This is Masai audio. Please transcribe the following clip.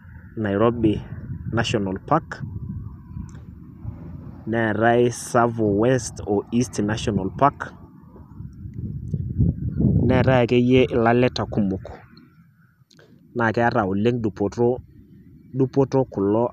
Nairobi National Park neetai Tsavo West o East National Park. Neetai akeiye ilaleta kumok naakeata oleng' dupotoo, dupoto kulo